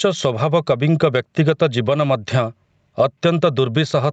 ସ୍ୱଭାବ କବିଙ୍କ ବ୍ୟକ୍ତିଗତ ଜୀବନ ମଧ୍ୟ, ଅତ୍ୟନ୍ତ ଦୁର୍ବିସହ